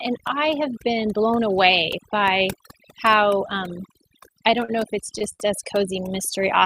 and i have been blown away by how um I don't know if it's just us cozy mystery